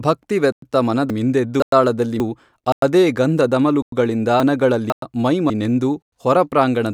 ಭಕ್ತಿವೆತ್ತ ಮನದಾಳದಲ್ಲಿ ಮಿಂದೆದ್ದು, ಅದೇ ಗಂಧದಮಲುಗಳಿಂದ ಮೈಮನಗಳಲ್ಲಿ ನೆಂದು, ಹೊರಪ್ರಾಂಗಣದಲ್ಲಿ